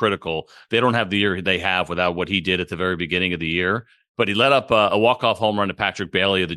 critical. They don't have the year they have without what he did at the very beginning of the year. But he let up a, a walk off home run to Patrick Bailey of the